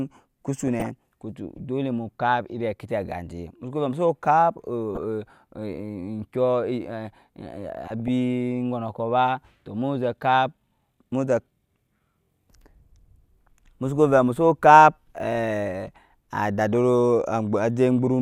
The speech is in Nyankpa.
kusu nɛ kusu dolɛ mu kap iri kiti aga jɛ musu ku ku vɛi kap egkoɔ abi gyɔnɔkɔ ba tɔɔ musuku vɛi musu kap ajai jurunu